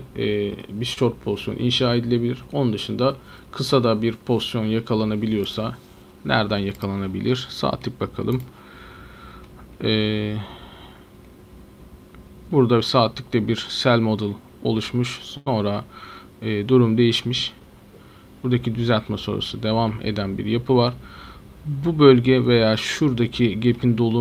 e, bir short pozisyon inşa edilebilir. Onun dışında kısa da bir pozisyon yakalanabiliyorsa nereden yakalanabilir? Saatlik bakalım. Ee, burada saatlikte bir sell model oluşmuş. Sonra e, durum değişmiş. Buradaki düzeltme sorusu devam eden bir yapı var. Bu bölge veya şuradaki gap'in